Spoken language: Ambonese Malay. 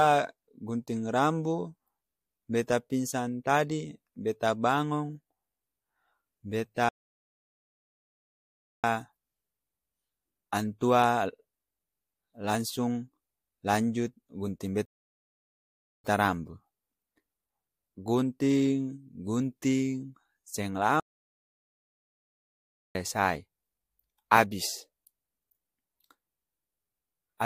gunting rambu, beta pingsang tadi beta bangong, beta antua langsung lanjut gunting beta rambu, gunting gunting-seng lama selesai abis